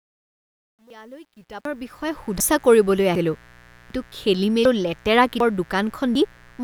ইয়ালৈ কিতাপখনৰ বিষয়ে সোধা পোছা কৰিবলৈ আহিছিলো কিন্তু খেলিমেলি আৰু লেতেৰা কিতাপৰ দোকানখন দেখি